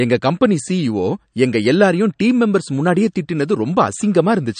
எங்க company CEO எங்க எல்லாரையும் டீம் மெம்பர்ஸ் முன்னாடியே திட்டுனது ரொம்ப அசிங்கமா இருந்துச்சு.